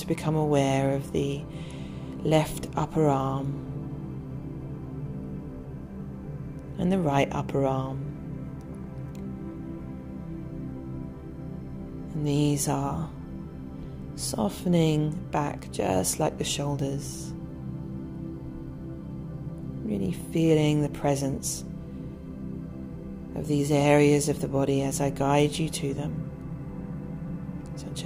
to become aware of the left upper arm and the right upper arm. And these are softening back just like the shoulders. Really feeling the presence of these areas of the body as I guide you to them. Such